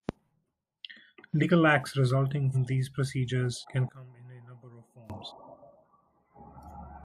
Legal acts resulting from these procedures can come in a number of forms.